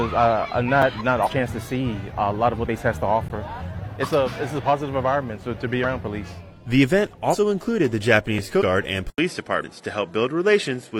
uh, not not chance to see a lot of what base has to offer. It's a it's a positive environment so to be around police. The event also included the Japanese Coast Guard and police departments to help build relations with